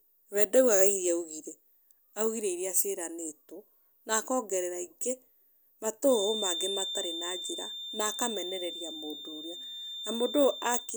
we ndaugaga irĩa augire, augire irĩa ciĩranirwo, na akongerera ingĩ, matũhũhũ make matarĩ na njĩra, na akamenereria mũndũ ũyũ. Na mũndũ ũyũ